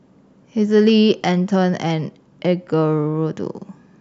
Hazelle Anton and Edgardo